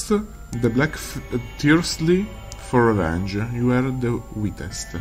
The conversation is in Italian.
the black fiercely for revenge, you are the weakest.